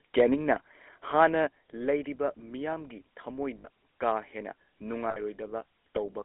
ꯀꯦꯅꯤꯡꯅ ꯍꯥꯟꯅ ꯂꯩꯔꯤꯕ ꯃꯤꯌꯥꯝꯒꯤ ꯊꯃꯣꯏꯗ ꯀꯥ ꯍꯦꯟꯅ ꯅꯨꯉꯥꯏꯔꯣꯏꯗꯕ ꯇꯧꯕ